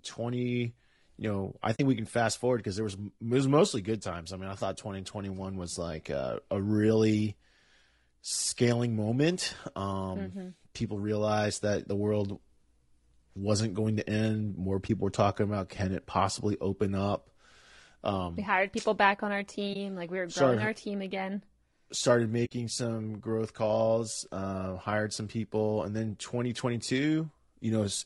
twenty, you know, I think we can fast forward because there was it was mostly good times. I mean, I thought twenty twenty one was like a, a, really scaling moment. Um, mm-hmm. People realized that the world wasn't going to end. More people were talking about can it possibly open up. Um, we hired people back on our team. Like we were growing started, our team again. Started making some growth calls. Uh, hired some people, and then 2022 you know,